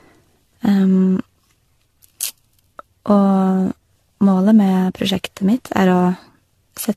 Og målet med prosjektet mitt er å sette